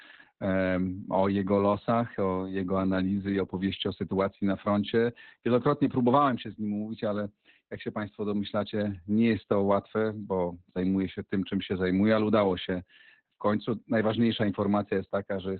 e, o jego losach, o jego analizy i opowieści o sytuacji na froncie. Wielokrotnie próbowałem się z nim mówić, ale jak się Państwo domyślacie, nie jest to łatwe, bo zajmuje się tym, czym się zajmuje, ale udało się w końcu. Najważniejsza informacja jest taka, że